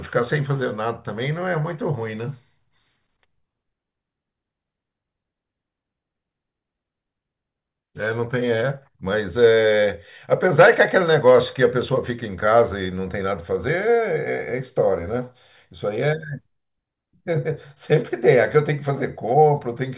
ficar sem fazer nada também não é muito ruim, né? É, não tem é, mas é, apesar que aquele negócio que a pessoa fica em casa e não tem nada a fazer é, é- é história, né? Isso aí é Sempre tem. Aqui eu tenho que fazer compra, eu tenho